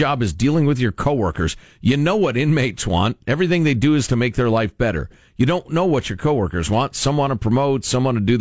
job is dealing with your coworkers. You know what inmates want. Everything they do is to make their life better. You don't know what your coworkers want. Some want to promote, some want to do